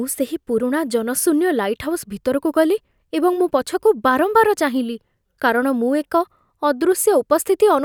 ମୁଁ ସେହି ପୁରୁଣା ଜନଶୂନ୍ୟ ଲାଇଟ୍‌ହାଉସ୍ ଭିତରକୁ ଗଲି, ଏବଂ ମୋ ପଛକୁ ବାରମ୍ବାର ଚାହିଁଲି କାରଣ ମୁଁ ଏକ ଅଦୃଶ୍ୟ ଉପସ୍ଥିତି